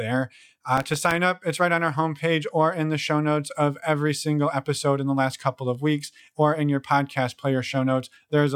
there. Uh, to sign up, it's right on our homepage or in the show notes of every single episode in the last couple of weeks or in your podcast player show notes. There's